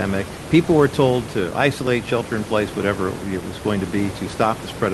pandemic. People were told to isolate, shelter in place, whatever it was going to be to stop the spread